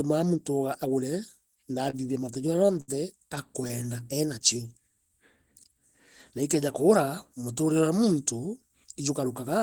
ichitumaa muntu agure na athithie mantu jaria jonthe akwenda eena chio. Na ikeeja kuura, muturire kwa muuntu ijugarukaga,